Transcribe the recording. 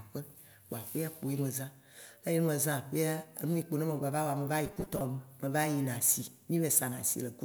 aƒe, kpoa aƒea kpoe me zã. Eyi ne me zã aƒea, enuyi kpo ne me gba va wɔa, me va yi kutɔnu, me va yina asi, mì va yi sana asi le